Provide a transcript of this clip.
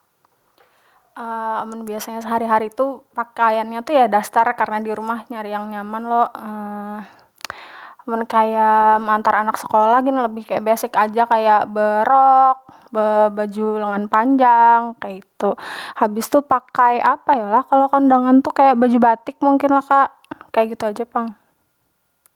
amun biasanya sehari- hari tu pakaian nya tu ya daster karna di rumah nyari yang nyaman lo mun kaya meantar anak sekolah gin lebih kek besik aja kaya berok, bebaju lengan panjang kaitu. Habis tu pakai apa yo lah kalo kondangan tu kaya baju batik mungkin lah kak kaya gitu aja pang